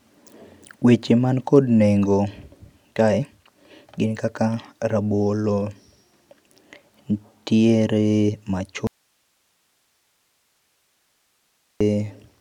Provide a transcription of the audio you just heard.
Weche man kod nengo kae gin kaka rabolo, nitiere machunga,